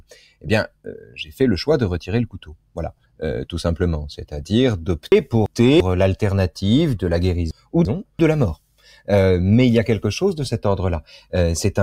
Eh bien, euh, j'ai fait le choix de retirer le couteau. Voilà, euh, tout simplement. C'est-à-dire d'opter pour l'alternative de la guérison ou de la mort. Euh, mais il y a quelque chose de cet ordre-là. c'est